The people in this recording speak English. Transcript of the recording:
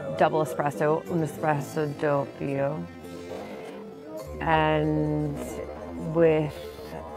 double espresso, un espresso doppio, and with